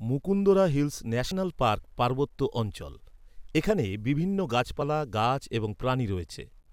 Mukundra hills national park পার্বত্য অঞ্চল। এখানে বিভিন্ন গাছপালা, গাছ এবং প্রাণী রয়েছে।